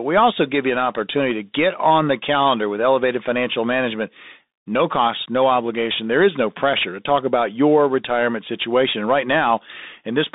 we also give you an opportunity to get on the calendar with Elevated Financial Management no cost, no obligation. There is no pressure to talk about your retirement situation. And right now, in this